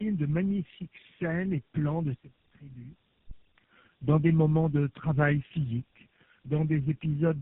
film de magnifiques scènes et plans de cette tribu dans des moments de travail physique, dans des épisodes